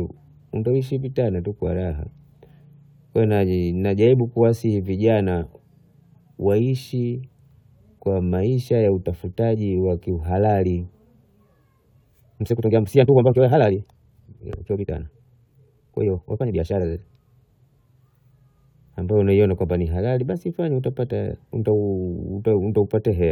utaishi vitana tu kwa halali, basi naj- najaribu kuwasihi vijana waishi kwa maisha ya utafutaji ya kiuhalali mseekutonkea sia ambayo nkyo halali nkyo vitana, kwa hiyo wafanye biashara ambayo unaiona kwamba ni halali basi upate hela, ndo ndo upate hea